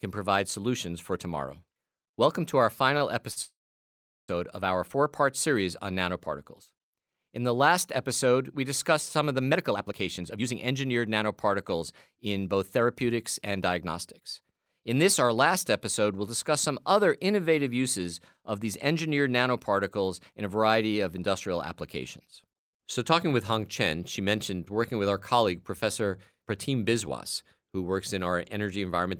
can provide solutions for tomorrow. Welcome to our final episode of our four part series on nanoparticles. In the last episode, we discussed some of the medical applications of using engineered nanoparticles in both therapeutics and diagnostics. In this, our last episode, we'll discuss some other innovative uses of these engineered nanoparticles in a variety of industrial applications. So, talking with Hong Chen, she mentioned working with our colleague, Professor Pratim Biswas, who works in our Energy, Environment,